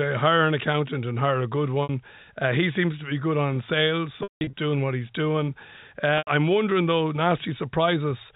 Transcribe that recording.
say hire an accountant and hire a good one. Uh, he seems to be good on sales, so keep doing what he's doing. Uh, I'm wondering though, nasty surprises.